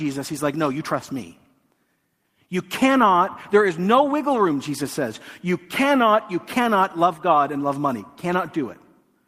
Jesus. He's like, No, you trust me. You cannot, there is no wiggle room, Jesus says. You cannot, you cannot love God and love money. Cannot do it.